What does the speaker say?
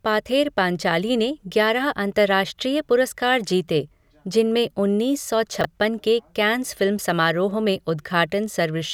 पाथेर पांचाली ने ग्यारह अंतर्राष्ट्रीय पुरस्कार जीते, जिनमें उन्नीस सौ छप्पन के कैन्स फिल्म समारोह में उद्घाटन सर्वश्रेष्ठ